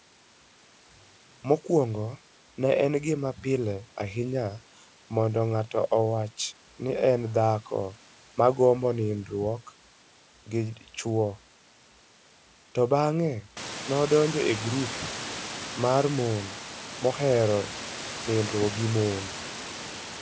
Mokwongo, ne en gima pile ahinya mondo ng'ato owach ni en dhako ma gombo nindruok gi chwo, to bang'e ne odonjo e grup mar mon mohero nindruok gi mon.